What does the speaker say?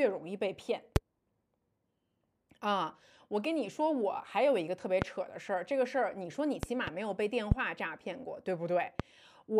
容易被骗。啊，我跟你说，我还有一个特别扯的事儿，这个事儿你说你起码没有被电话诈骗过，对不对？我